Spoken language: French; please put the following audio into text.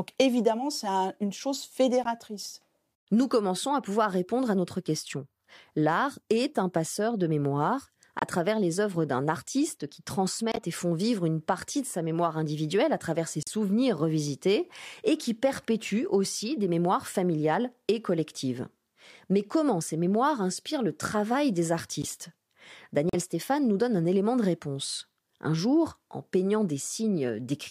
Donc évidemment, c'est une chose fédératrice. Nous commençons à pouvoir répondre à notre question. L'art est un passeur de mémoire à travers les œuvres d'un artiste qui transmettent et font vivre une partie de sa mémoire individuelle à travers ses souvenirs revisités et qui perpétuent aussi des mémoires familiales et collectives. Mais comment ces mémoires inspirent le travail des artistes Daniel Stéphane nous donne un élément de réponse. Un jour, en peignant des signes